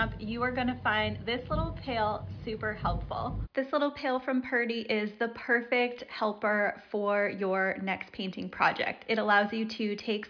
up, you are gonna find this little pail super helpful. This little pail from Purdy is the perfect helper for your next painting project. It allows you to take